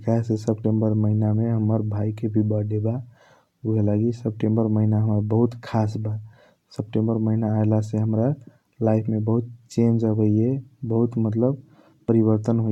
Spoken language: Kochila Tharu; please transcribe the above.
कहेसे सप्टेंबर महिना मे हाम्रा भाई के वी बिरथड़े बा । ऊहएलगी सप्टेंबर महिना बारी खास बा सप्टेंबर महिना आयल से हाम्रा लाइफ मे बहुत चेंज आबाइया बहुत मतलब परिवर्तन होई